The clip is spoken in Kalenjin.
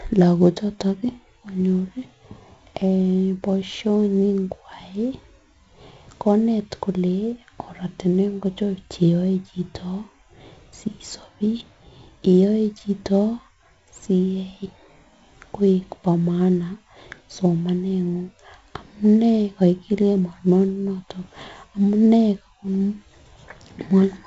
lakok choto konyor boisionikuak ih . Konet kole ortinuek Acho cheyae chito sisob ih ueyae chito koek ba maana amunee kaikilge , amunee